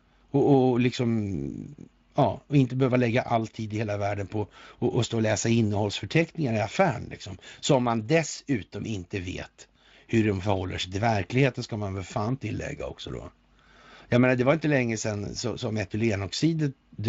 Och, och liksom, ja, och inte behöva lägga all tid i hela världen på att stå och läsa innehållsförteckningar i affären liksom. Som man dessutom inte vet hur de förhåller sig till verkligheten ska man väl fan tillägga också då. Jag menar, det var inte länge sedan som etylenoxidet